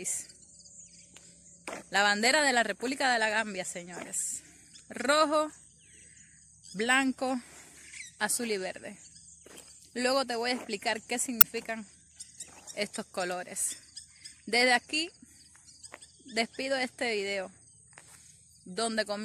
país. La bandera de la República de la Gambia, señores. Rojo, blanco, azul y verde. Luego te voy a explicar qué significan estos colores. Desde aquí despido este video donde